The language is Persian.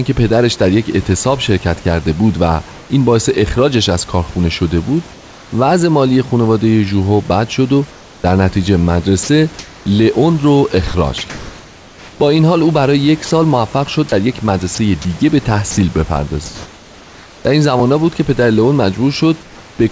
اینکه پدرش در یک اعتصاب شرکت کرده بود و این باعث اخراجش از کارخونه شده بود وضع مالی خانواده جوهو بد شد و در نتیجه مدرسه لئون رو اخراج کرد با این حال او برای یک سال موفق شد در یک مدرسه دیگه به تحصیل بپردازه در این زمانا بود که پدر لئون مجبور شد به